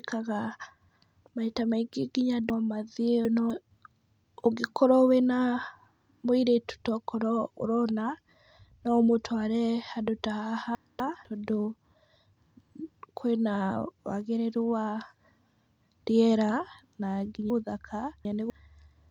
maita maingĩ nginya andũ no mathiĩ, ũngĩkorwo wĩna mũirĩtu tokrwo ũrona, no ũmũtware handũ ta haha, tondũ kwĩna wagĩrĩru wa rĩera, na nginya nĩ gũthaka.